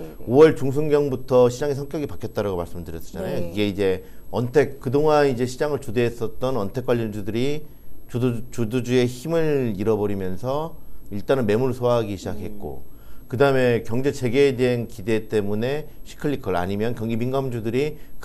5월 중순경부터 시장의 성격이 바뀌었다라고 말씀드렸잖아요. 네. 이게 이제 언택 그동안 이제 시장을 주도했었던 언택 관련주들이 주도, 주도주의 힘을 잃어버리면서 일단은 매물 소화하기 시작했고 음. 그 다음에 경제 재개에 대한 기대 때문에 시클리컬 아니면 경기 민감주들이